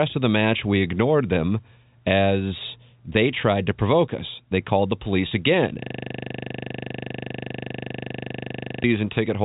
rest of the match, we ignored them as they tried to provoke us. They called the police again season ticket